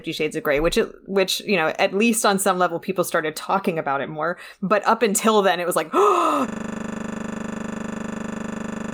50 Shades of Grey, which it, which, you know, at least on some level people started talking about it more, but up until then it was like, "Oh,